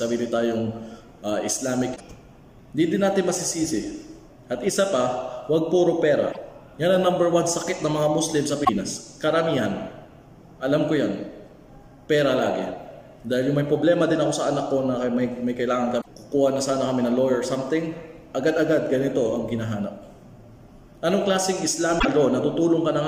sabi sarili tayong uh, Islamic Hindi din natin masisisi. At isa pa, wag puro pera. Yan ang number one sakit ng mga Muslim sa Pilipinas. Karamihan. Alam ko yan. Pera lagi. Dahil may problema din ako sa anak ko na may, may kailangan kukuha na sana kami ng lawyer something, agad-agad ganito ang ginahanap. Anong klaseng Islamic law? Natutulong ka na